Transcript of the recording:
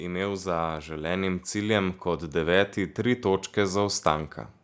imel za želenim ciljem kot deveti tri točke zaostanka.